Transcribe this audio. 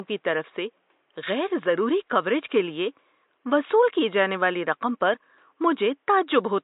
کی طرف سے غیر ضروری کوریج کے لیے وصول کی جانے والی رقم پر مجھے تعجب